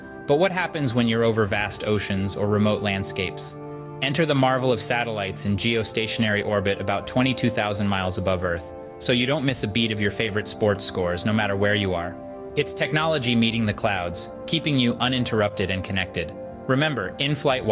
But what happens when you're over vast oceans or remote landscapes? Enter the marvel of satellites in geostationary orbit about 22,000 miles above Earth, so you don't miss a beat of your favorite sports scores no matter where you are. It's technology meeting the clouds, keeping you uninterrupted and connected. Remember, in-flight